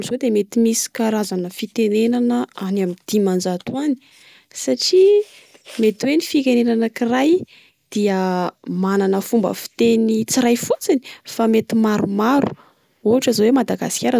izao dia mety misy karazana fitenenana any amin'ny dimanjato any. Satria mety hoe ny firenena anakiray dia manana fomba fiteny tsy iray fotsiny, fa mety maromaro ohatra zao hoe Madagascar